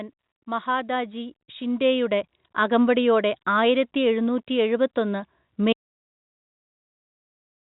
മഹാദാജി ഷിൻഡെയുടെ അകമ്പടിയോടെ ആയിരത്തിഎഴുനൂറ്റിഎഴുപത്തൊന്നു മെയ്